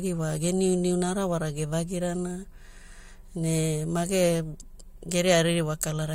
geniuniuna, arawara gevagirana, ne mage geria ririwa kalara